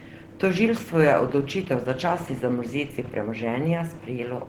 Tožilstvo je odločitev o začasni zamrznitvi premoženja sprejelo